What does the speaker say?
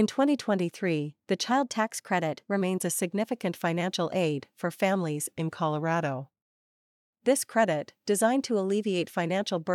In 2023, the child tax credit remains a significant financial aid for families in Colorado. This credit, designed to alleviate financial